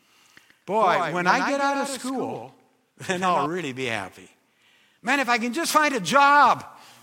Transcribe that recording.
Boy, when I get out of school, then I'll really be happy. Man, if I can just find a job,